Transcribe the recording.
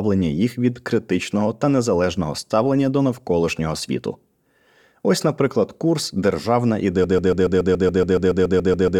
їх від критичного та незалежного ставлення до навколишнього світу. Ось, наприклад, курс Державна ідеологія